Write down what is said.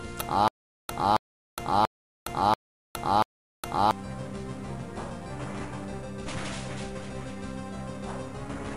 Ah,